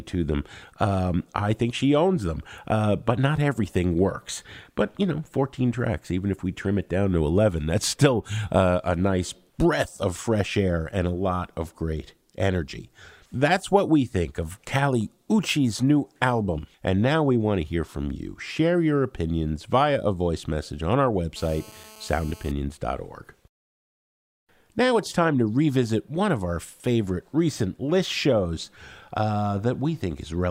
to them. Um, I think she owns them, uh, but not everything works. But, you know, 14 tracks, even if we trim it down to 11, that's still uh, a nice breath of fresh air and a lot of great energy. That's what we think of Kali Uchi's new album. And now we want to hear from you. Share your opinions via a voice message on our website, soundopinions.org. Now it's time to revisit one of our favorite recent list shows uh, that we think is